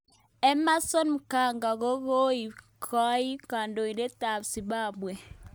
Emmerson Mnangagwa kokakiet koek kandoindet ab Zimbabwe.